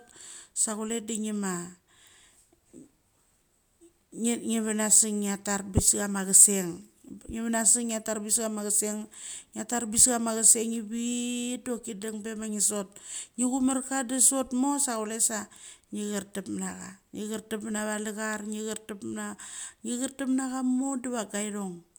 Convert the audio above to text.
sa chule de ngima nge venasang ngia tar bese chama chaseng. Nge venasang ngia tar peth kama chaseng ngia tarpeth kama chaseng chiviv doki dung bechia ngi sot. Nge chomar ka da sot mo sa chule sa nge chartep mit nacha, ngi chartep, na valiar, nge chartep ma, ngi chartep nacha mo deva gairong